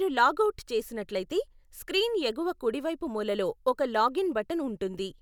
Logout చేసినట్లయితే, screen ఎగువ కుడివైపు మూలలో ఒక లాగిన్ బటన్ ఉంటుంది.